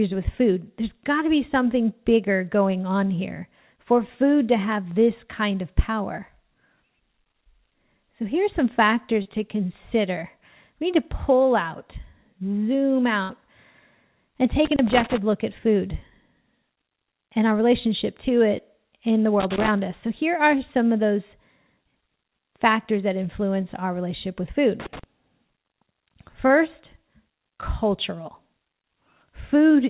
with food. There's got to be something bigger going on here for food to have this kind of power. So, here are some factors to consider. We need to pull out, zoom out, and take an objective look at food and our relationship to it in the world around us. So, here are some of those factors that influence our relationship with food. First, cultural. Food